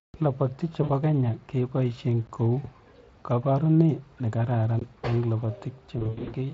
Lobotii che bo Kenya keboisie kou koborunee ne kararan eng lobotiik che mengech.